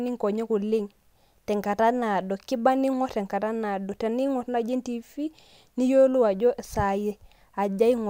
nkonyek oleng. tenkata naado. kiba ning'or tenkata naado. tening'or naaji entiifi niyilou ajo saai aja ing'or